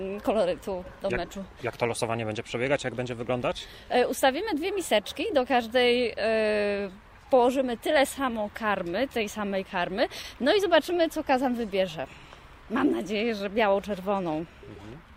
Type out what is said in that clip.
kolorytu do jak, meczu. Jak to losowanie będzie przebiegać? Jak będzie wyglądać? E, ustawimy dwie miseczki, do każdej e, położymy tyle samo karmy, tej samej karmy, no i zobaczymy, co Kazan wybierze. Mam nadzieję, że biało-czerwoną. Mhm